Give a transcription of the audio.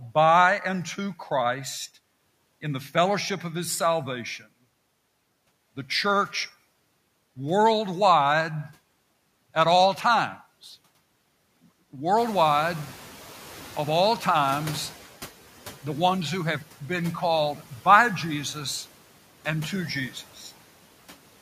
by and to Christ in the fellowship of his salvation, the church worldwide at all times. Worldwide of all times, the ones who have been called by Jesus and to Jesus.